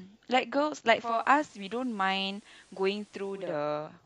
like girls like for us we don't mind going through the